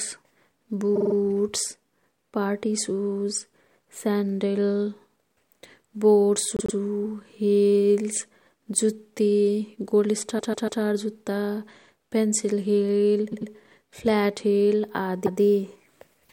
Boots, party shoes, sandal, boat shoe, heels, Goldstar जुत्ता, pencil heel, flat heel आदि।